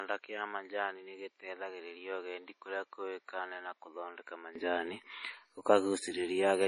kĩa macani nĩgĩteithagĩrĩria ũgendi kũrĩa kũĩkaine na gũthondeka macani, gũkagucĩrĩria ageni